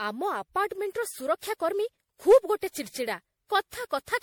ଆମ ଆପାର୍ଟମେଣ୍ଟର ସୁରକ୍ଷାକର୍ମୀ ଖୁବ୍ ଗୋଟେ ଚିଡ଼ଚିଡ଼ା, କଥା କଥାକେ